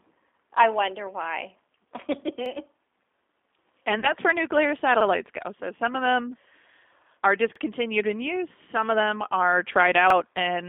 I wonder why. and that's where nuclear satellites go. So some of them are discontinued in use, some of them are tried out, and